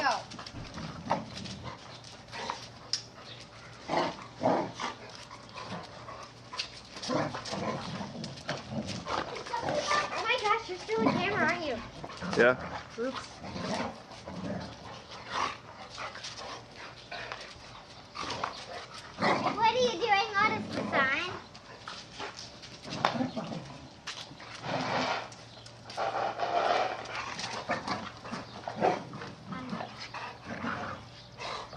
Oh my gosh, you're still in camera, aren't you? Yeah. Oops.